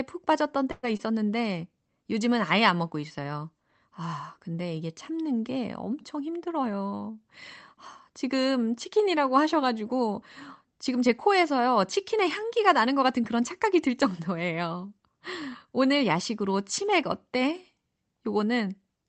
푹 빠졌던 때가 있었는데 요즘은 아예 안 먹고 있어요. 아, 근데 이게 참는 게 엄청 힘들어요. 아, 지금 치킨이라고 하셔가지고 지금 제 코에서요, 치킨의 향기가 나는 것 같은 그런 착각이 들 정도예요. 오늘 야식으로 치맥 어때? 요거는